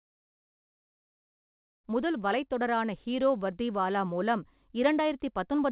போஜ்புரி மொழியில் தயாரிக்கப்பட்ட முதல் வலைத் தொடரான ஹீரோ வர்திவாலா மூலம் இரண்டாயிரத்து பத்தொன்பதாம்